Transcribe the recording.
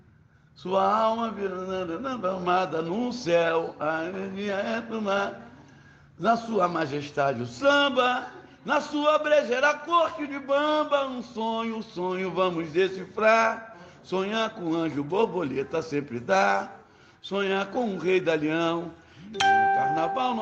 sua alma virando amada no céu, a energia é tomar. Na sua majestade o samba na sua brejeira corte de bamba, um sonho, um sonho vamos decifrar. Sonhar com anjo borboleta sempre dá. Sonhar com um rei dalião. No carnaval